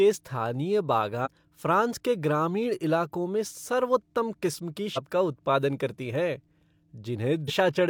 के स्थानीय बागान फ़्रांस के ग्रामीण इलाकों में सर्वोत्तम किस्म की का उत्पादन करती हैं जिन्हें नशा चढ़